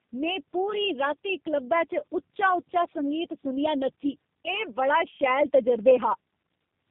में पूरी राती क्लबै च उच्चा उच्चा संगीत सुनियै नच्ची। एह् बड़ा शैल तजुर्बे हा।